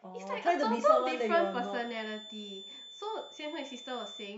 it's like a total different personality so Xian-Hui's sister was saying